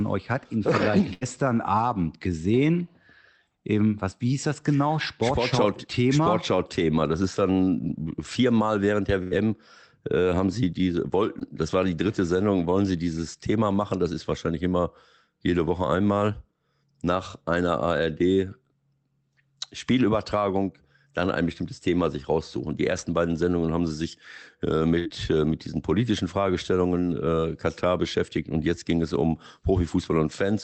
euch hat ihn vielleicht gestern Abend gesehen Eben, was, wie hieß das genau? Sportschau-Thema? Sportschau-Thema. Das ist dann viermal während der WM äh, haben sie diese, wollten, das war die dritte Sendung, wollen sie dieses Thema machen. Das ist wahrscheinlich immer jede Woche einmal nach einer ARD Spielübertragung dann ein bestimmtes Thema sich raussuchen. Die ersten beiden Sendungen haben sie sich äh, mit, äh, mit diesen politischen Fragestellungen äh, Katar beschäftigt und jetzt ging es um Profifußball und Fans